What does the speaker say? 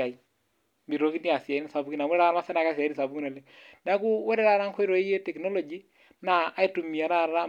mitokini aas siaitin sapukin amu, ore irmasaae naa keas isiatin sapukin oleng. Neaku ore taata nkoitoi e teknologi naa , aitumia taata